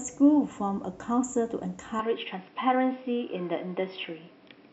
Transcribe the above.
school formed a council to encourage transparency in the industry